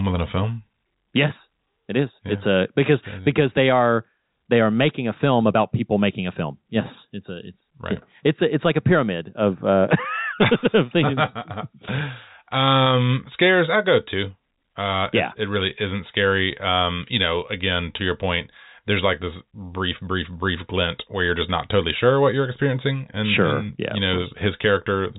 within a film? Yes, it is. Yeah. It's a because because they are they are making a film about people making a film. Yes, it's a it's right. It, it's a, it's like a pyramid of, uh, of things. um, scares I go to. Uh, yeah. it really isn't scary. Um, you know, again, to your point, there's like this brief, brief, brief glint where you're just not totally sure what you're experiencing. And sure, and, yeah, you know, course. his character, the